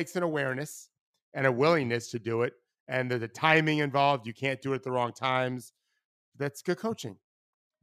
takes an awareness and a willingness to do it, and there's a timing involved. You can't do it at the wrong times. That's good coaching.